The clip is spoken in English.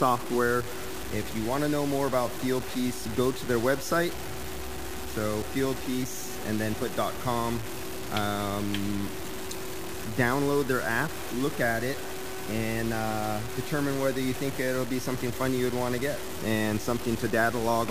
software. If you want to know more about Fieldpiece, go to their website. So Fieldpiece and then put .com. Um, download their app, look at it, and uh, determine whether you think it'll be something fun you would want to get and something to data log